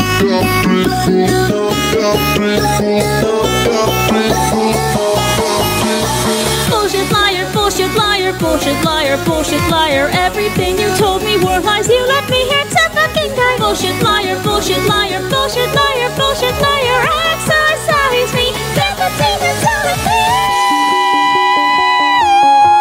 liar, bullshit liar, bullshit liar, bullshit liar. Everything you told me were lies. You left me here to fucking die. Bullshit liar, bullshit liar, bullshit liar, bullshit liar.